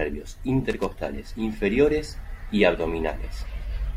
nervios intercostales inferiores y abdominales.